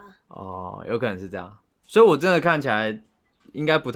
哦，有可能是这样。所以我真的看起来应该不太